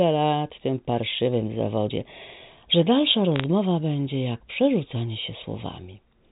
lat w tym parszywym zawodzie, że dalsza rozmowa będzie jak przerzucanie się słowami.